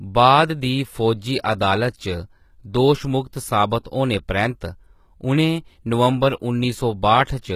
बाद दी फौजी अदालत च दोशमुक्त साबत होने परैंत्त, उ'नें नवंबर उन्नी सौ बाह्ट च